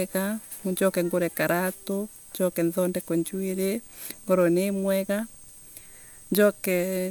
kega nan joke ngure karatu, njoke thandekwe njuriri ngorwe ni mwega, njoke